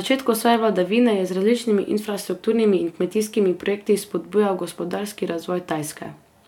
začetku svoje vladavine je z različnimi infrastrukturnimi in kmetijskimi projekti spodbujal gospodarski razvoj Tajske.